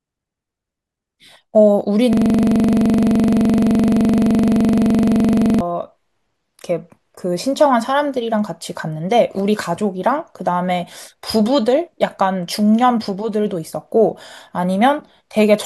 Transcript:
어, 우리는 여행사에서 이렇게 그 신청한 사람들이랑 같이 갔는데 우리 가족이랑 그다음에 부부들 약간 중년 부부들도 있었고 아니면 되게